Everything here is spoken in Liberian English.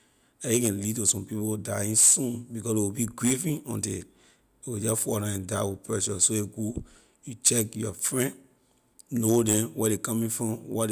la a can lead to some people dying soon because ley will be grieving until ley will jeh fall down and die with pressure so a good you check your friend know them where ley coming from what